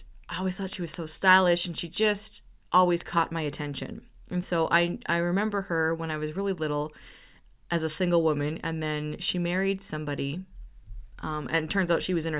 I always thought she was so stylish and she just always caught my attention. And so I I remember her when I was really little as a single woman and then she married somebody um, and turns out she was in her